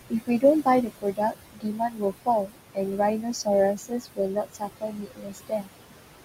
if we don't buy the product demand will fall and rhinoceroses will not suffer needless deaths